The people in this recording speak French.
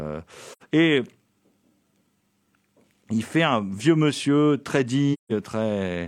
et il fait un vieux monsieur très digne, très,